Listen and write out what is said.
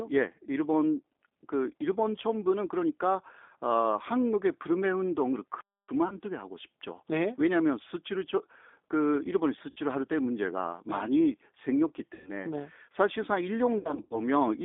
예, 일본 그 일본 정부는 그러니까 어, 한국의 불매 운동을 그만두게 하고 싶죠. 네? 왜냐하면 수출 을그 일본이 수치로 하때 문제가 네. 많이 생겼기 때문에 네. 사실상 1년간 보면